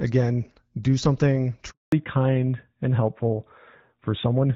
again, do something truly kind and helpful for someone